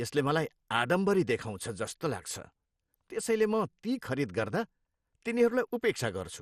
यसले मलाई आडम्बरी देखाउँछ जस्तो लाग्छ, त्यसैले म ती खरीद गर्दा तिनीहरूलाई उपेक्षा गर्छु।